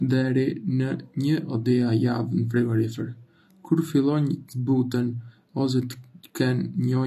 deri në një-di javë në frigorifer. Kur Nisëjnë të zbuten ose të kenë njolla